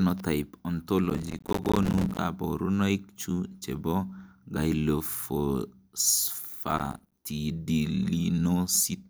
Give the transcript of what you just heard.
Phenotype Ontology kokonu koborunoikchu chebo Glycosylphosphatidylinositol